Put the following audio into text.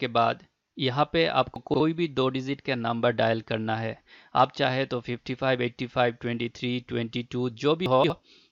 के बाद यहाँ पे आपको कोई भी दो डिजिट का नंबर डायल करना है आप चाहे तो 55, 85, 23, 22 जो भी हो